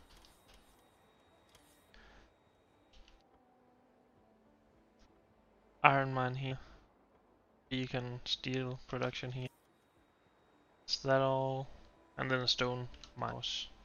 Iron mine here. Beacon, steel production here. Is that all? And then a stone mine, course.